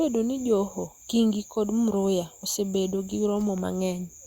obedo ni joho, Kingi kod Mvurya osebedo gi romo mang'eny,